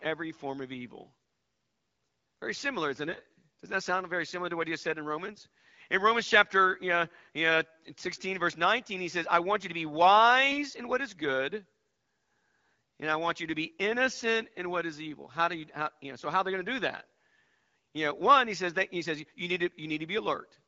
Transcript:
every form of evil. Very similar, isn't it? Does not that sound very similar to what he said in Romans? In Romans chapter you know, you know, 16, verse 19, he says, I want you to be wise in what is good and I want you to be innocent in what is evil. How do you, how, you know, so how are they going to do that? You know, one, he says that he says you need to you need to be alert.